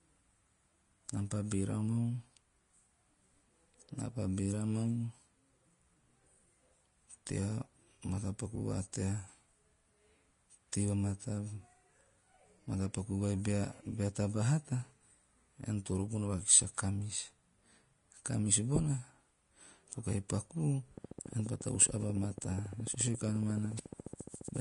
Nam pa beera mau naa pa beera mau tea matapaku va tea tei vamataa matapaku vai bea taba hata, ean toro gono vakis a kamis. A kamis bona to kahi pakuu, ean pa tavus aba mataa. Na suesue kanom anam,